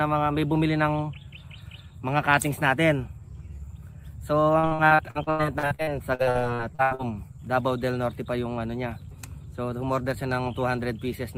ng mga may bumili ng mga cuttings natin. So ang ang client natin sa Tagum, Davao del Norte pa yung ano niya So humorder siya ng 200 pieces